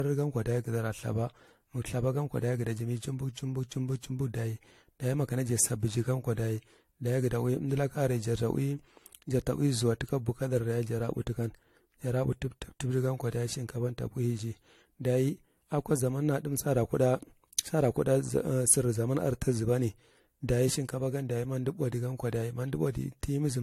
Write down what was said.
trar gam ko daye ga ta la thuba magu thuba gan ko haye ga to junme chibok, chibok chibok daye ma kana ja sabiji gan ko daye bakku dar daye gar pur tikan jar pur tab, tab, gan ko daya shinkabon apurshiji, daye a ko zaman na thim koda sir zaman are ta zubani daye shinkabo daye mo umdi bolhdi tiyeni